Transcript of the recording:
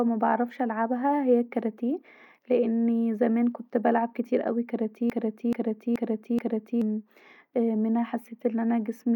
مبعرفش العبها هي الكاراتيه لاني زمان كنت بلعب كتير اوي كاراتيه منها حسيت أن انا جسمي